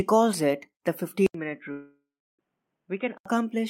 calls it the 15 minute We can accomplish